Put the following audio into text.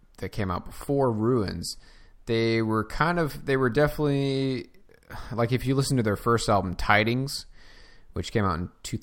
that came out before Ruins, they were kind of they were definitely like if you listen to their first album Tidings, which came out in